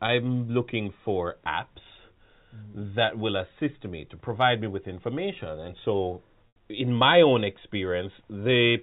I'm looking for apps that will assist me to provide me with information. And so, in my own experience, the